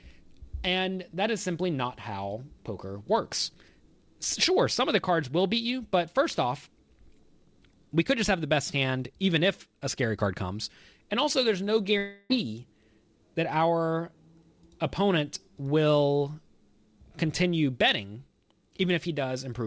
And that is simply not how poker works. Sure, some of the cards will beat you, but first off, we could just have the best hand, even if a scary card comes. And also, there's no guarantee that our opponent will continue betting, even if he does improve